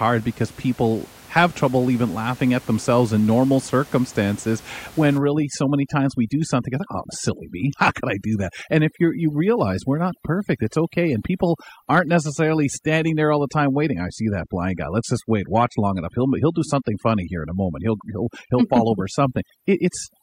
hard because people have trouble even laughing at themselves in normal circumstances when really so many times we do something, it's like, oh, I'm silly me. How could I do that? And if you you realize we're not perfect, it's okay. And people aren't necessarily standing there all the time waiting. I see that blind guy. Let's just wait, watch long enough. He'll he'll do something funny here in a moment. He'll he'll he'll fall over something. It, it's